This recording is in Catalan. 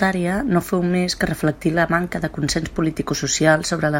no féu més que reflectir la manca de consens politicosocial sobre